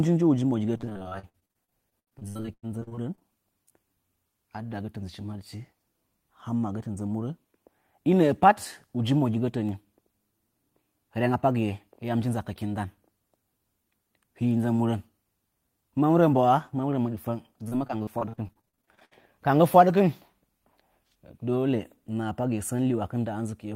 nji uji mogingətə wayi? Nzəgəkin nzə murə adagətə nzɨchi madɨchi, hammagətə nzə murə, i nəə pat, uji mogingətə nii. Ryangapagɨye yam nji nzakətə ndakin? Hii nzə murə, hɨməm mɨ rə mbawa? Hɨməm mɨ rə mɨɗtəng. Dzəmə ka nggɨ twaɗkɨn. Ka nggɨ fwaɗkɨn, dolə naha pagiyə sən liwakɨn nda ɨnzɨkpe